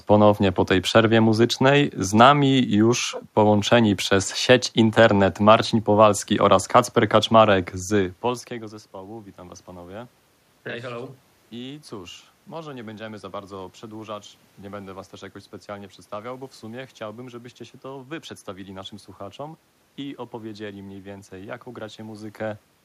ponownie po tej przerwie muzycznej. Z nami już połączeni przez sieć internet Marcin Powalski oraz Kacper Kaczmarek z polskiego zespołu. Witam Was panowie. Hej, hello. I cóż, może nie będziemy za bardzo przedłużać, nie będę Was też jakoś specjalnie przedstawiał, bo w sumie chciałbym, żebyście się to Wy przedstawili naszym słuchaczom i opowiedzieli mniej więcej, jaką gracie muzykę,